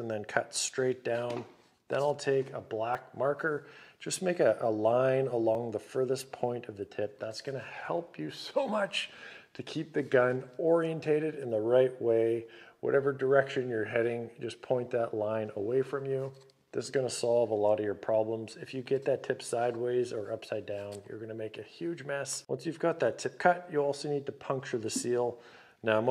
and then cut straight down. Then I'll take a black marker, just make a, a line along the furthest point of the tip. That's gonna help you so much to keep the gun orientated in the right way. Whatever direction you're heading, just point that line away from you. This is gonna solve a lot of your problems. If you get that tip sideways or upside down, you're gonna make a huge mess. Once you've got that tip cut, you also need to puncture the seal. Now,